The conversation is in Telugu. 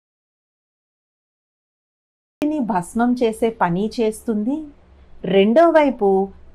అగ్నిలాగా అన్నిటినీ భస్మం చేసే పని చేస్తుంది రెండో వైపు